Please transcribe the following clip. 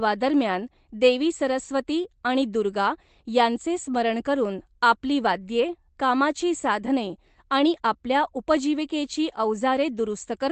उत्सवादरम्यान देवी 'सरस्वती' आणि 'दुर्गा' यांचे स्मरण करून आपली वाद्ये, कामाची साधने आणि आपल्या उपजीविकेची औजारे दुरुस्त